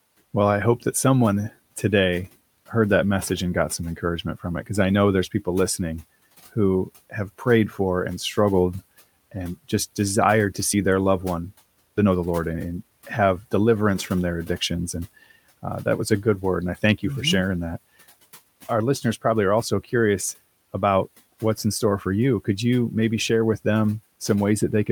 Well, I hope that someone today heard that message and got some encouragement from it because I know there's people listening who have prayed for and struggled and just desired to see their loved one to know the Lord and, and have deliverance from their addictions. And uh, that was a good word, and I thank you mm-hmm. for sharing that. Our listeners probably are also curious about what's in store for you. Could you maybe share with them some ways that they could